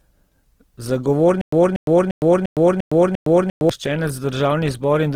Zagovornik pooblaščenec, državni zbor in